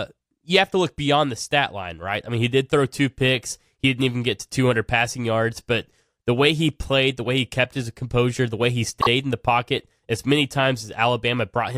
you have to look beyond the stat line, right? I mean, he did throw two picks. He didn't even get to 200 passing yards, but the way he played, the way he kept his composure, the way he stayed in the pocket as many times as Alabama brought